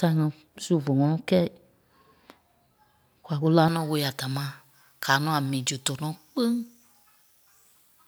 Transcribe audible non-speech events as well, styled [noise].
tãi ŋí su fé ŋɔnɔ kɛ̂i, kwa kú láa nɔ [unintelligible] a damaa. Gáa nɔ́ a mii zu tɔnɔɔ kpéŋ.